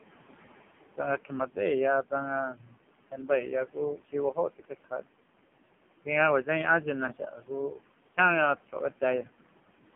tsanga kjimatse'éya tsanga jendaeya ku xi bajóo tsikjaekjari kui nga kuacha ña'á chine xi'a ku tjiáni nga tjio b'eteya